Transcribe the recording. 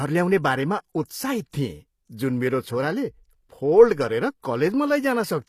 ल्याउने बारेमा उत्साहित थिएँ जुन मेरो छोराले फोल्ड गरेर कलेजमा लैजान सक्थ्यो।